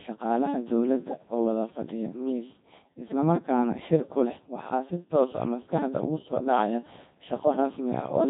shaqalah dowlada oo wada fadiya mis islamarkana shirkulah wax sii toosh ah, maskaxda ogu sodacaya, shaqo rasmi ah oo